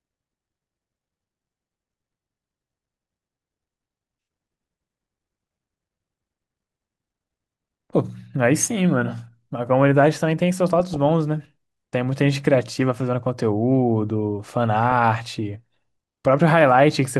Pô, aí sim, mano. A comunidade também tem seus lados bons, né? Tem muita gente criativa fazendo conteúdo, fanart, o próprio highlight que você